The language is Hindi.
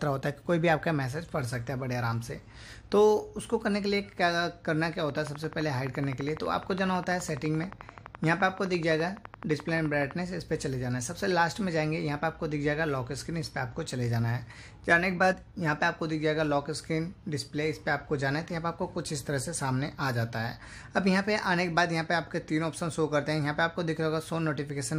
होता है कि कोई भी आपका मैसेज पढ़ सकता है बड़े आराम से तो उसको करने के लिए क्या करना क्या होता है सबसे पहले हाइड करने के लिए तो आपको जाना होता है सेटिंग में यहाँ पर आपको दिख जाएगा डिस्प्ले एंड ब्राइटनेस इस पर चले जाना है सबसे लास्ट में जाएंगे यहाँ पे आपको दिख जाएगा लॉक स्क्रीन इस पर आपको चले जाना है जाने के बाद यहाँ पे आपको दिख जाएगा लॉक स्क्रीन डिस्प्ले इस पर आपको जाना है तो यहाँ पर आपको कुछ इस तरह से सामने आ जाता है अब यहाँ पे आने के बाद यहाँ पे आपके तीन ऑप्शन शो करते हैं यहाँ पर आपको दिख रहा होगा शो नोटिफिकेशन